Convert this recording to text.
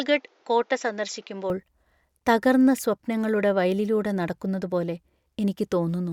കോട്ട സന്ദർശിക്കുമ്പോൾ തകർന്ന സ്വപ്നങ്ങളുടെ വയലിലൂടെ നടക്കുന്നതുപോലെ എനിക്ക് തോന്നുന്നു.